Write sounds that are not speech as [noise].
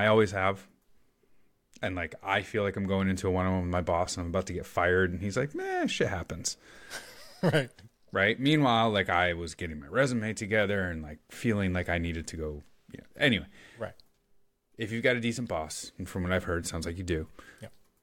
always have and like I feel like I'm going into a one on one with my boss and I'm about to get fired, and he's like, "Man, shit happens." [laughs] right. Right. Meanwhile, like I was getting my resume together and like feeling like I needed to go. You know, anyway. Right. If you've got a decent boss, and from what I've heard, sounds like you do. Yeah.